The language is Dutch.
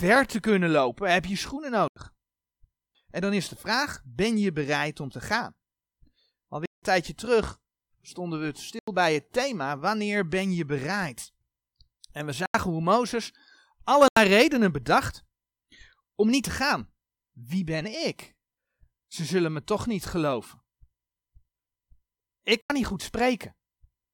ver te kunnen lopen heb je schoenen nodig. En dan is de vraag: ben je bereid om te gaan? Alweer tijdje terug stonden we stil bij het thema: wanneer ben je bereid? En we zagen hoe Mozes allerlei redenen bedacht om niet te gaan. Wie ben ik? Ze zullen me toch niet geloven. Ik kan niet goed spreken.